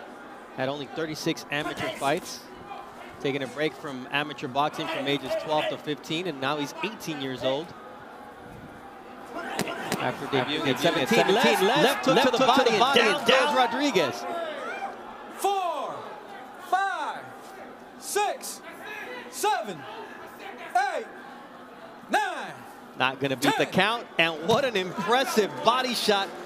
Had only 36 amateur fights. Taking a break from amateur boxing from ages 12 to 15, and now he's 18 years old after debuting at 17. Left, left hook to the body, and down goes Rodriguez. Four, five, six, seven, eight, nine. Not going to beat ten. the count, and what an impressive body shot